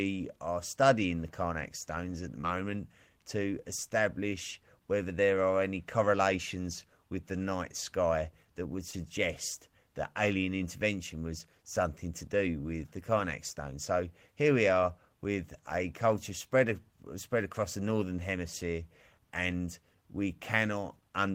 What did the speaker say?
we are studying the Carnac stones at the moment to establish whether there are any correlations with the night sky that would suggest that alien intervention was something to do with the Carnac stone. So here we are with a culture spread spread across the northern hemisphere, and we cannot